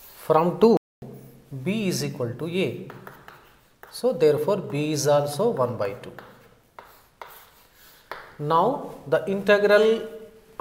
from 2 b is equal to a. So, therefore, b is also 1 by 2. Now, the integral